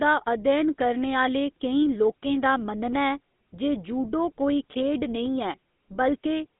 दा अध्ययन करने आह्‌ले केईं लोकें दा मन्नना ऐ जे जूडो कोई खेढ नेईं ऐ, बल्के